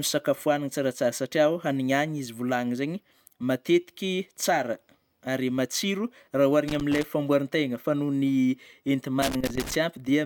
fisakafoanana no tsaratsara satria o hanigna any izy volagnina zegny matetiky tsara ary matsiro raha oharigna amin'ilay famborin-tegna fa noho ny enti-magnana zay tsy ampy dia